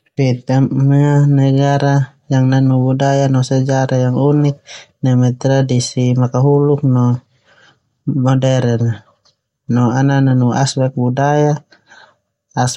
Vietnam ia negara yang nanu buay bo sejarh yang unik neme tradisi makahuluk no modern, no nau aspek budaya,